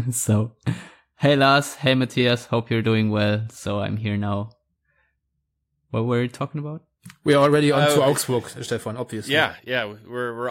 so, hey Lars, hey Matthias, hope you're doing well. So, I'm here now. What were you talking about? We're already on uh, to Augsburg, Stefan. Obviously. Yeah, yeah, we're we're